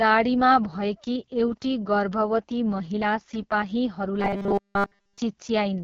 गाडीमा भएकी एउटी गर्भवती महिला सिपाहीहरूलाई रोक्न चिच्याइन्।